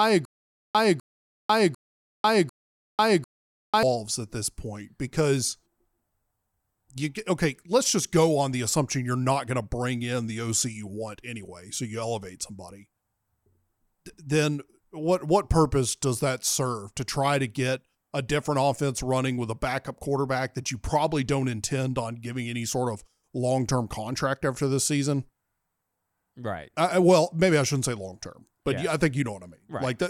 solves at this point because you get, okay, let's just go on the assumption you're not going to bring in the OC you want anyway, so you elevate somebody then what what purpose does that serve to try to get a different offense running with a backup quarterback that you probably don't intend on giving any sort of long-term contract after this season? Right. I, well, maybe I shouldn't say long-term, but yeah. I think you know what I mean. Right. Like